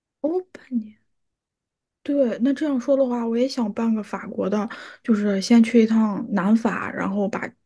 哦，半年。对，那这样说的话，我也想办个法国的，就是先去一趟南法，然后把